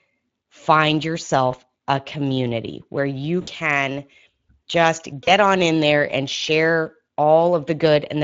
find yourself a community where you can just get on in there and share all of the good and the